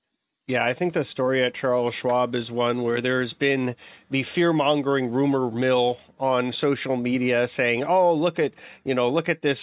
Yeah, I think the story at Charles Schwab is one where there's been the fear mongering rumor mill on social media saying, oh, look at, you know, look at this